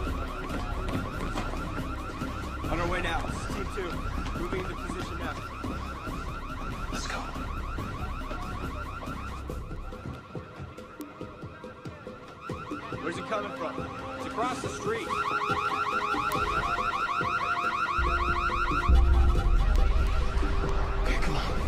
Where's it coming from? It's across the street.